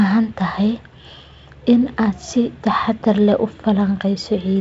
baahan tahay inaad si taxadar leh u falanqeyso ciidda.